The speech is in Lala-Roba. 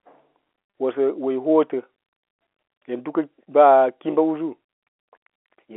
yi wa yi holə yi ɗina kimbaꞌsus